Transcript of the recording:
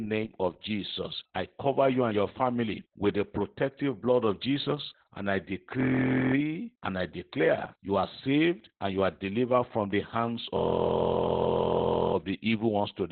name of Jesus. I cover you and your family with the protective blood of Jesus and I decree and I declare you are saved and you are delivered from the hands of the evil ones